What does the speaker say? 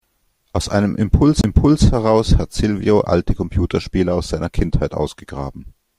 Aus einem Impuls heraus hat Silvio alte Computerspiele aus seiner Kindheit ausgegraben.